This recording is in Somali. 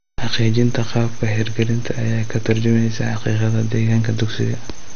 Xaqiijinta qaabka hirgelinta ayaa ka tarjumaysa xaqiiqada deegaanka dugsiga.